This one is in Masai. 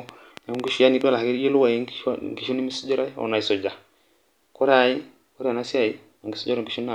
nkishu iyiolou ake, nemeisujitae onaaisuja, ore ae, ore ena siai, enkisujata oo nkishu naa